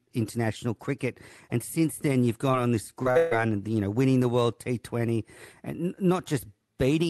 international cricket. And since then, you've gone on this great run you know, winning the World T20 and not just beating